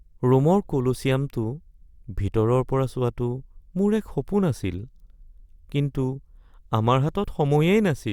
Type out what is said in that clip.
ৰোমৰ কলোচিয়ামটো ভিতৰৰ পৰা চোৱাটো মোৰ এক সপোন আছিল কিন্তু আমাৰ হাতত সময়েই নাছিল